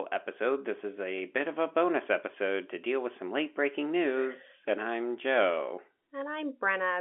episode. This is a bit of a bonus episode to deal with some late breaking news. And I'm Joe. And I'm Brenna.